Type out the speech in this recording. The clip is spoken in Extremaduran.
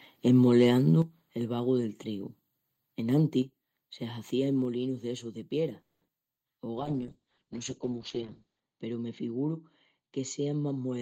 en moleandu el bagu del trigu. Enantis se hazía en molinus d'essus de piera. Ogañu no sé comu sean peru me figuru que sean más